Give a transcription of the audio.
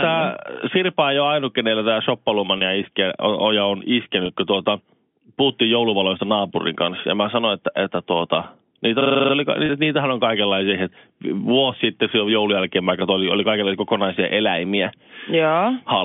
että Sirpa ei ole ainut, kenellä tämä shoppalumania iske, oja on iskenyt, kun tuota, puhuttiin jouluvaloista naapurin kanssa. Ja mä sanoin, että, että tuota, niitä oli, niitä, niitähän on kaikenlaisia. Että vuosi sitten silloin joulun jälkeen mä katsoin, oli, oli kaikenlaisia kokonaisia eläimiä Joo.